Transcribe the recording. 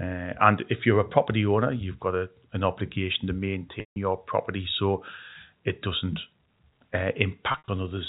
Uh, and if you're a property owner, you've got a, an obligation to maintain your property so it doesn't uh, impact on others.